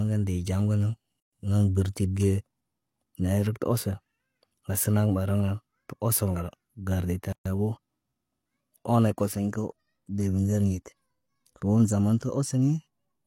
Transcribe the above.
ŋgan dee ɟam gə nən. Moŋg birtid ge, nayarek əsə. Wasana ɓara tə oso ŋgal, gar de taboo. Aala kosiɲ kə dee bizel ɲit. Wom zaman tə osonii,